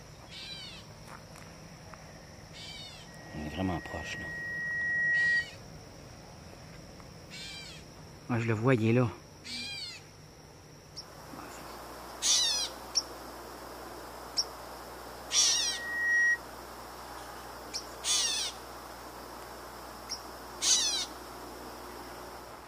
On est vraiment proche, là. Ah, je le voyais là.